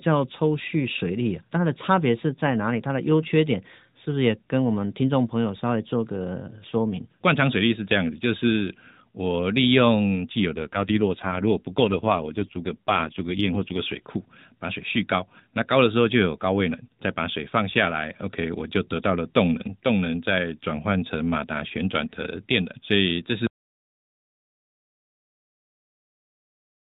叫抽蓄水利。它的差别是在哪里？它的优缺点是不是也跟我们听众朋友稍微做个说明？灌肠水利是这样子，就是。我利用既有的高低落差，如果不够的话，我就筑个坝、筑个堰或筑个水库，把水蓄高。那高的时候就有高位能，再把水放下来，OK，我就得到了动能，动能再转换成马达旋转的电能。所以这是